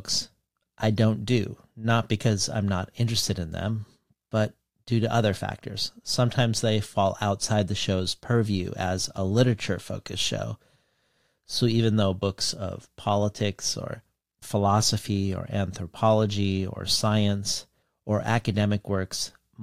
books I don't do not because I'm not interested in them, but due to other factors. Sometimes they fall outside the show's purview as a literature focused show. So even though books of politics or philosophy or anthropology or science or academic works